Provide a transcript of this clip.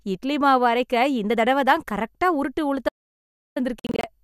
இட்லி மாவு அரைக்க, இந்த தடவதான் கரெக்ட்டா உருட்டு உளுந்தம் வந்துருக்கீங்க.